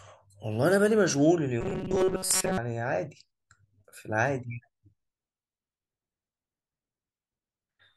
والله انا بالي مشغول اليومين دول بس يعني عادي في العادي